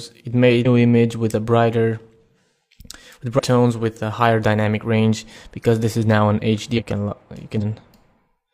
it made new image with a brighter with tones with a higher dynamic range because this is now an HDR you can you can in